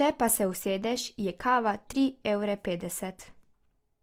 Če pa se usedeš, je kava tri evre petdeset.